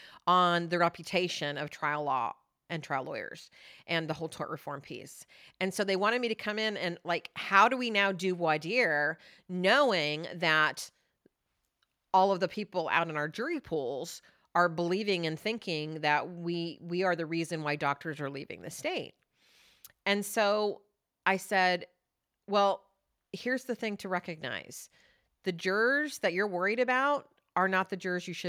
on the reputation of trial law and trial lawyers and the whole tort reform piece. And so they wanted me to come in and like, how do we now do voir dire knowing that all of the people out in our jury pools are believing and thinking that we we are the reason why doctors are leaving the state. And so I said, well, here's the thing to recognize the jurors that you're worried about are not the jurors you should